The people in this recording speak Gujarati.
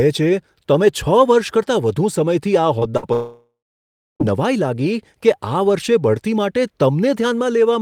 છે, તમે છ વર્ષ કરતાં વધુ સમયથી આ હોદ્દા નવાઈ લાગી કે આ વર્ષે બઢતી માટે તમને ધ્યાનમાં લેવામાં